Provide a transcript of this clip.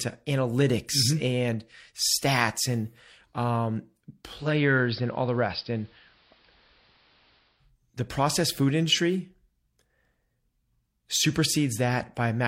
into analytics mm-hmm. and stats and um, players and all the rest. And the processed food industry supersedes that by a